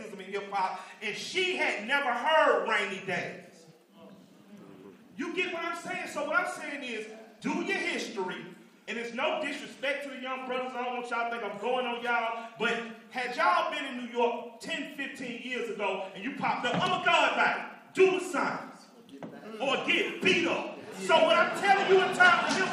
in hip hop, and she had never heard Rainy Days get what I'm saying? So what I'm saying is, do your history. And it's no disrespect to the young brothers. I don't want y'all to think I'm going on y'all. But had y'all been in New York 10, 15 years ago and you popped up, I'm a God back. Do the signs. Or get beat up. So what I'm telling you in time of hip